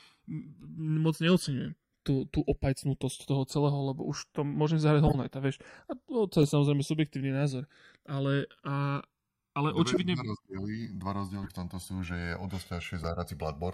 moc neocenujem tú, tú opajcnutosť toho celého, lebo už to môžem zahrať whole night, a vieš. A to, to je samozrejme subjektívny názor, ale, a, ale Dobre, očividne... Dva rozdiely, dva rozdiely v tomto sú, že je o dosť ťažšie zahrať si Bloodborne,